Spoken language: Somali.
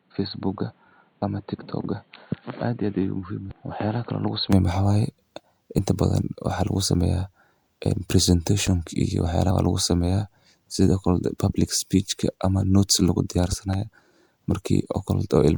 Facebook ama Tiktok ga. Caadi aad ugu muhiima ah. Wuxuu raacaa lagu sameeyaa xawaaye. Inta badan waxaa lagu sameeyaa presentation ki iyo waxaa lagaa lagu sameeyaa sidaakoo public speech ka ama notes lagu diyaar sannaya markii okoolta